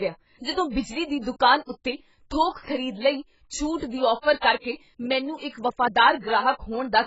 ਗਿਆ ਜਦੋਂ ਬਿਜਲੀ ਦੀ ਦੁਕਾਨ ਉੱਕੇ ਥੋਕ ਖ਼ਰੀਦ ਲਈ ਛੂਟ ਦੀ ਔਫ਼ਰ ਕਰਕੇ ਮੈਨੂੰ ਇੱਕ ਵਫ਼ਾਦਾਰ ਗ੍ਰਾਹਕ ਹੋਣ ਦਾ